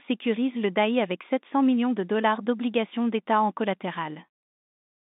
sécurise le DAI avec 700 millions de dollars d'obligations d'État en collatéral.